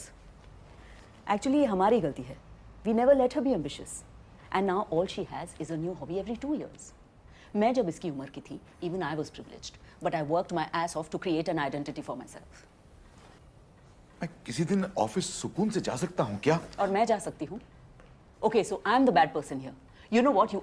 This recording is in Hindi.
एक्चुअली ये हमारी गलती है we never let her be ambitious and now all she has is a new hobby every two years मैं जब इसकी उम्र की थी even I was privileged but I work my ass off to create an identity for myself मैं किसी दिन ऑफिस सुकून से जा सकता हूँ क्या और मैं जा सकती हूँ okay so I am the bad person here you know what you